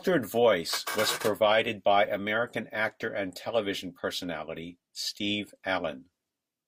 altered voice was provided by American actor and television personality Steve Allen.